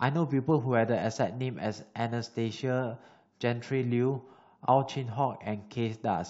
I know people who have the exact name as Anastasia Tjendri Liew Ow Chin Hock and Kay Das